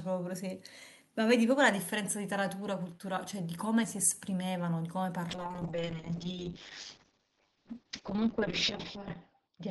proprio, sì. Ma vedi proprio la differenza di taratura, cultura, cioè di come si esprimevano, di come parlavano bene, di comunque riuscire a fare